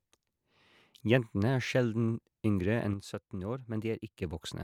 - Jentene er sjelden yngre enn 17 år, men de er ikke voksne.